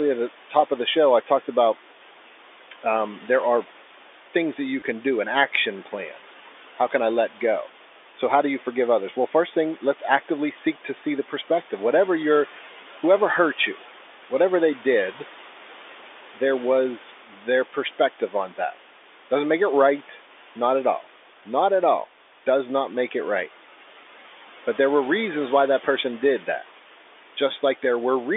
at the top of the show, I talked about um, there are things that you can do, an action plan. How can I let go? So, how do you forgive others? Well, first thing, let's actively seek to see the perspective. Whatever your, whoever hurt you, whatever they did, there was their perspective on that. Doesn't make it right. Not at all. Not at all. Does not make it right. But there were reasons why that person did that. Just like there were